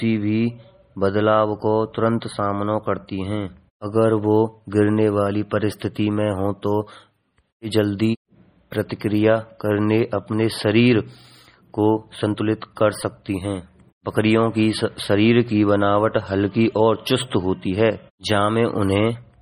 भी बदलाव को तुरंत सामना करती हैं। अगर वो गिरने वाले परिस्थिति में हो तो जल्दी प्रतिक्रिया करने अपने शरीर को संतुलित कर सकती हैं। बकरियों की शरीर की बनावट हल्की और चुस्त होती है। जा मा उन्हें